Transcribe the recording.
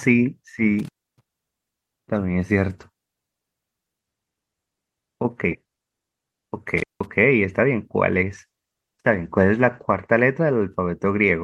sí, sí, también es cierto. Ok, ok, ok, está bien. ¿Cuál es? Está bien, ¿cuál es la cuarta letra del alfabeto griego?